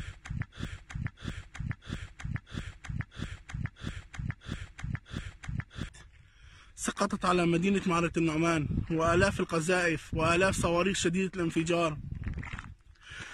سقطت على مدينة معرة النعمان وآلاف القذائف وآلاف صواريخ شديدة الانفجار